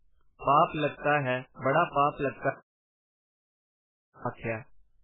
ਪਾਪ ਲਗਤਾ ਹੈ, ਬੜਾ ਪਾਪ ਲਗਤਾ ਆਖਿਆ.